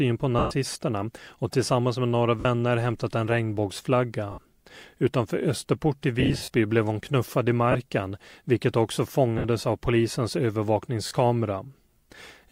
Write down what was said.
syn på nazisterna och tillsammans med några vänner hämtat en regnbågsflagga. Utanför Österport i Visby blev hon knuffad i marken, vilket också fångades av polisens övervakningskamera.